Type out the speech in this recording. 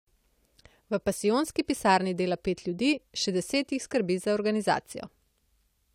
V pasijonski pisarni dela pet ljudi, še deset jih skrbi za organizacijo.